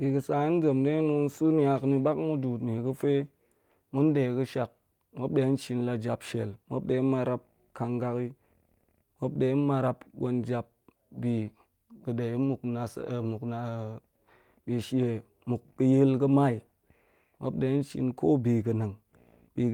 Bi ga̱ sa hen zem ɗe tong sa̱ mak na̱ bak mudulit nie ga̱fe ma̱n ɗe ga̱ shak, muap ɗe shit la jap shel, muap ɗe marap gangak yi, muap ɗe marap gwen tap bi ga̱ ɗe muk bi she muk yil ga̱mai, muap ɗe shin ko bi ga̱ nanag, bi